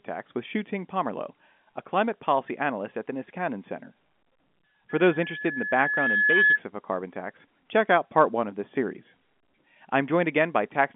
tax with Ting Pomerleau, a climate policy analyst at the Niskanen Center. For those interested in the background and basics of a carbon tax, check out part one of this series. I'm joined again by Tax